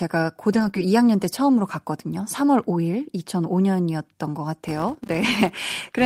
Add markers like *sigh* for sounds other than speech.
제가 고등학교 2학년 때 처음으로 갔거든요. 3월 5일, 2005년이었던 것 같아요. 네. *laughs* 그랬는데,